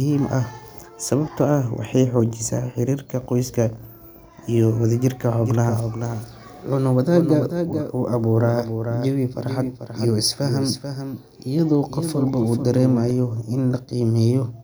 muhiim ah sababtoo ah waxay xoojisaa xiriirka qoyska iyo wadajirka xubnaha. Cunno wadaagga wuxuu abuuraa jawi farxad iyo isfaham, iyadoo qof walba uu dareemayo in la qiimeeyo